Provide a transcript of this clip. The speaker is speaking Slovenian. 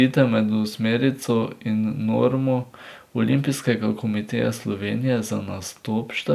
med osmerico in normo Olimpijskega komiteja Slovenije za nastop